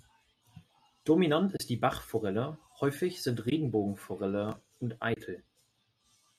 Dominant ist die Bachforelle, häufig sind Regenbogenforelle und Aitel.